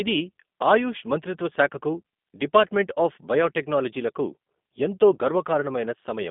ఇది ఆయుష్ మంత్రిత్వశాఖకు department of biotechnology లకు ఎంతో గర్వకారణమైన సమయం.